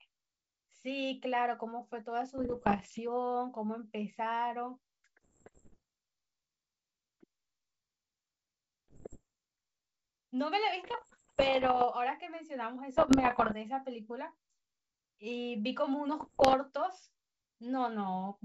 sí, claro, cómo fue toda su educación, cómo empezaron No me la he visto, pero ahora que mencionamos eso, me acordé de esa película y vi como unos cortos. No, no,